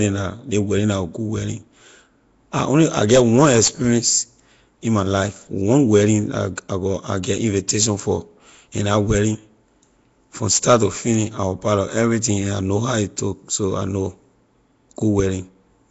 la ley wedding la wor good wedding I only I get one experience in my life one wedding I got I get invitation for and la wedding from start to finish I wor part of everything and I know how a took so I know good wedding.